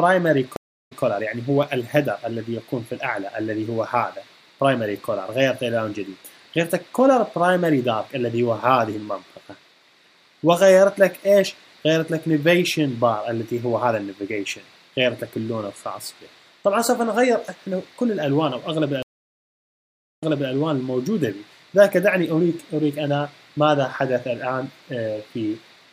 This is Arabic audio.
برايمري كولر يعني هو الهدر الذي يكون في الأعلى الذي هو هذا برايمري كولر غيرت إلى لون جديد غيرت لك كولر برايمري دارك الذي هو هذه المنطقة وغيرت لك إيش غيرت لك نيفيشن بار التي هو هذا النيفيجيشن غيرت لك اللون الخاص به طبعا سوف نغير احنا كل الالوان او اغلب الالوان الموجوده بي ذاك دعني اريك اريك انا ماذا حدث الان آه، في